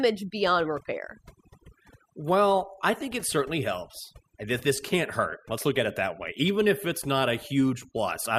damaged beyond repair? Well, I think it certainly helps. This, this can't hurt. Let's look at it that way. Even if it's not a huge plus, I